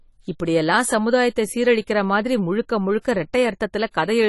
இப்படியெல்லாம் சமுதாயத்தை சீரழிக்கிற மாதிரி முழுக்க முழுக்க ரெட்டை அர்த்தத்துல கதை